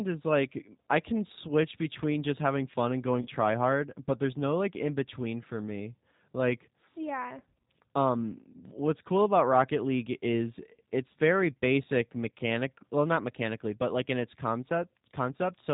is like I can switch between just having fun and going try hard, but there's no like in between for me. Like Yeah. Um what's cool about Rocket League is it's very basic mechanic well not mechanically, but like in its concept concept. So